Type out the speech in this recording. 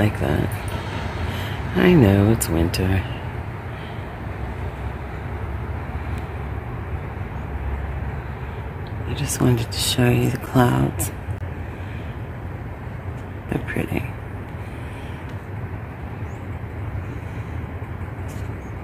like that. I know, it's winter. I just wanted to show you the clouds. They're oh, pretty.